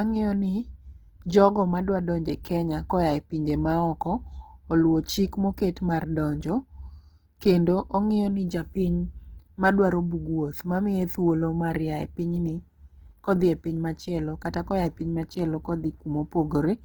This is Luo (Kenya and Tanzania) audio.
mang'iyo ni jogo madwa donje kenya koyae pinje maoko oluwo chik moket mar donjo. Kendo ong'iyo ni japiny madwaro bug wuoth ma miye thuolo mar yaye pinyni kodhi e piny machielo kata koae piny machielo kodhi kumopogre